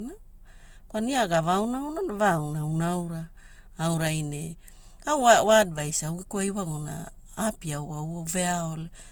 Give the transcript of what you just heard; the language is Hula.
Kwalana ia gava aunaaunana, vaaunaauna aura aurai ne au wa advise au geku ai iwaguna aapi auau veaaole